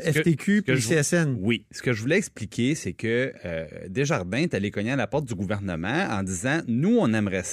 FTQ puis CSN. Oui. Ce que je voulais expliquer, c'est que euh, Desjardins est allé cogner à la porte du gouvernement en disant Nous, on aimerait